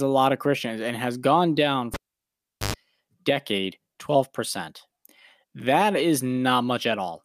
a lot of Christians, and has gone down decade twelve percent. That is not much at all,